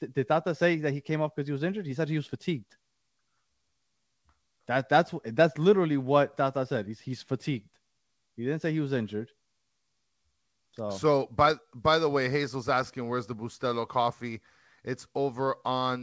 did Tata say that he came off because he was injured. He said he was fatigued. That that's that's literally what Tata said. He's he's fatigued. He didn't say he was injured. So so by by the way, Hazel's asking where's the Bustelo coffee. It's over on